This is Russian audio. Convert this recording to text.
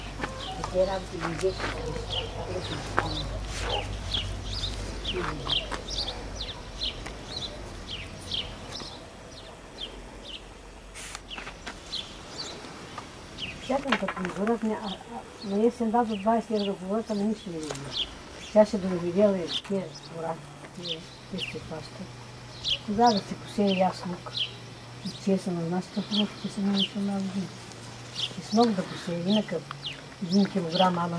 там такой город, мне, мне всегда по 20 евро в год, там ничего не было. Сейчас я думаю, делаешь те ура, чистые пасты. Куда же ты кусей яснук? Естественно, у нас тут ручки, если мы еще на один. много да посее инакъв. Един килограм